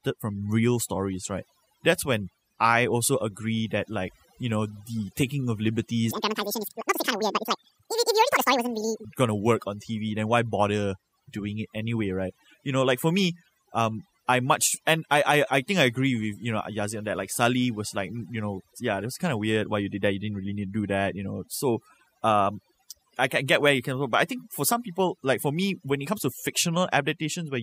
from real stories, right? That's when I also agree that like you know the taking of liberties and dramatization is not to say kind of weird, but it's like if it, if you already thought the story wasn't really gonna work on TV, then why bother doing it anyway, right? You know, like for me, um, I much and I, I I think I agree with you know Yazid on that. Like Sully was like you know yeah, it was kind of weird why you did that. You didn't really need to do that. You know, so um, I can get where you can, but I think for some people, like for me, when it comes to fictional adaptations, where